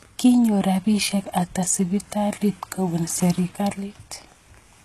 Kinyor rapisyek ata sipitalit kopun sirikalit?